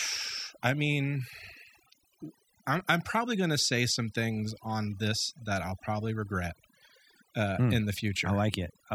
i mean i'm, I'm probably going to say some things on this that i'll probably regret uh, mm. in the future i like it i